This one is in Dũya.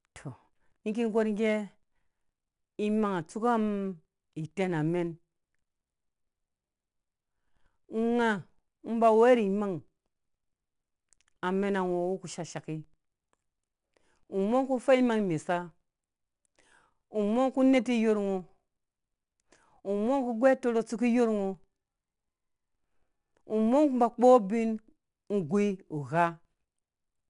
Tɔ miki gɔr ngge imang atsuka mum itɛm amɛn nga ngɔ baweyɔ ni mang amɛna ngɔ wu ku shashaki umɔ ku fer inang mesa umɔ ku neti iyorh ngɔ ngɔ umɔ ngɔ b ngɔa kpowɔ ubin ngɔ goi gha